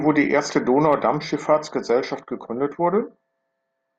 wo die erste Donaudampfschiffahrtsgesellschaft gegründet wurde?